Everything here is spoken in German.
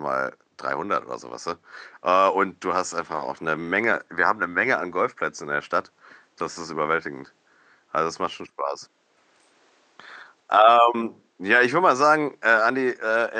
mal 300 oder sowas. Ne? Äh, und du hast einfach auch eine Menge, wir haben eine Menge an Golfplätzen in der Stadt. Das ist überwältigend. Also das macht schon Spaß. Ähm, ja, ich würde mal sagen, äh, Andi, äh,